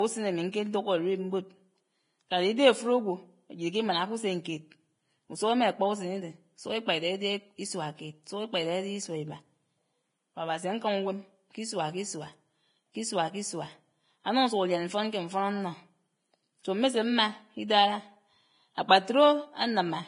usen ámí ñké dukó áririmbòd sádé ídegé afurògwò ájid íkímáná usenkéd, usugó émá ékpá usenídé, usuk ékpá idágá édégé ísuá kéd, usuk ékpá ídágá édégé ísuá íbá, Áwási áñkámá uwem kísuá kísuá, kísuá kísuá ánuñ ásuñ álián mfon kè mfon ánnó, so mmé sémmá ídárá. Ákpáturò ánámmá